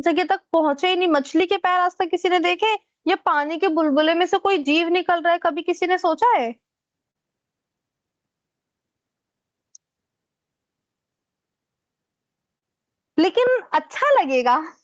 जगह तक पहुंचे ही नहीं मछली के पैर आज तक किसी ने देखे या पानी के बुलबुले में से कोई जीव निकल रहा है कभी किसी ने सोचा है लेकिन अच्छा लगेगा